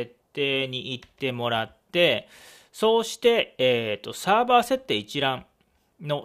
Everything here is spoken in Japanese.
定に行ってもらって、そうして、えっと、サーバー設定一覧の